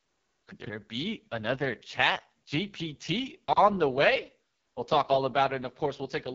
Could there be another chat GPT on the way? We'll talk all about it. And of course, we'll take a